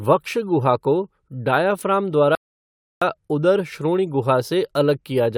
वक्ष गुहा को डायाफ़्राम द्वारा उदर श्रोणि गुहा से अलग किया